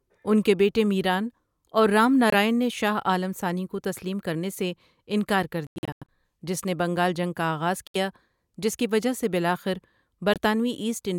ان کے بیٹے میران اور رام نراین نے شاہ عالم ثانی کو تسلیم کرنے سے انکار کر دیا، جس نے بنگال جنگ کا آغاز کیا جس کی وجہ سے بالآخر برطانوی ایسٹ